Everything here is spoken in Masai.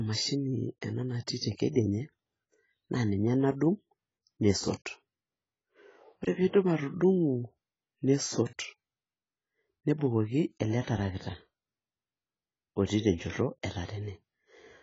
emashini ena natii tekedianye naa ninye nadung , nesot . Ore piidip atudungo , nesot nebukoki ele tarakita otii tenchoto etatene , aa